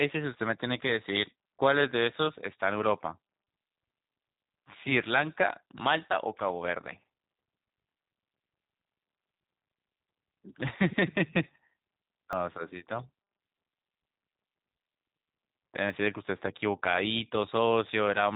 países y usted me tiene que decir cuáles de esos está en Europa. Sri Lanka, Malta o Cabo Verde. No, socito. Debe decirle que usted está equivocadito, socio, era